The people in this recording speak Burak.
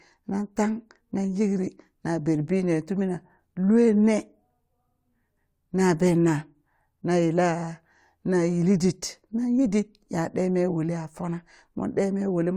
nan tangh nan yikri na ɓerbi ne tumina luen ne na benna na yila na yili dit na yili dit ya ɗeme woleha fona mon ɗe mee wole